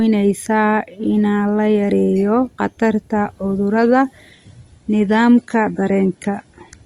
caawinaysaa in la yareeyo khatarta cudurrada nidaamka dareenka.